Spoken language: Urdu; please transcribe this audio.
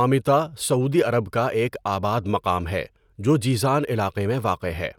صَامِطَہ سعودی عرب کا ایک آباد مقام ہے جو جِیزان علاقہ میں واقع ہے۔